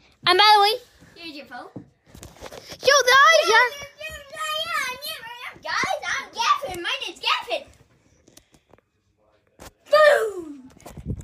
And by the way, here's your phone. Yo, the eyes, yeah. Guys, My name's Boom!